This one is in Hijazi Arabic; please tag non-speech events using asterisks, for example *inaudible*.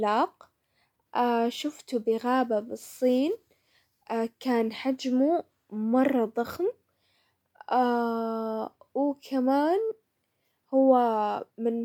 العملاق، *hesitation* شفته بغابة بالصين، *hesitation* كان حجمه مرة ضخم، *hesitation* وكمان هو من